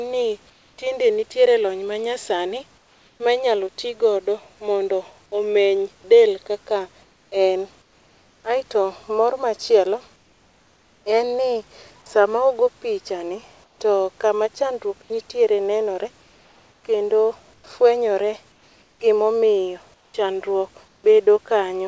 ni tinde nitiere lony manyasani ma inyalo ti godo mondo omeny del kaka en. Aeto mor machielo en ni sama ogo pichani to kama chadruok nitiere nenore kendo fwenyore gimomiyo chandruok bedo kanyo,